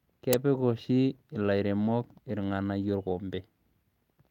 kepik oshi ilairemok ilganayio olkompe